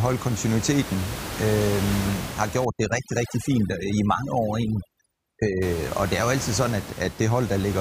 holde kontinuiteten, øh, har gjort det rigtig, rigtig fint øh, i mange år egentlig. Øh, og det er jo altid sådan, at, at det hold, der ligger